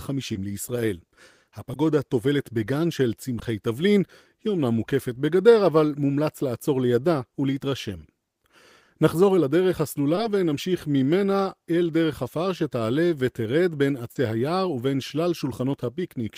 החמישים לישראל. הפגודה טובלת בגן של צמחי תבלין, היא אומנם מוקפת בגדר, אבל מומלץ לעצור לידה ולהתרשם. נחזור אל הדרך הסלולה ונמשיך ממנה אל דרך עפר שתעלה ותרד בין עצי היער ובין שלל שולחנות הפיקניק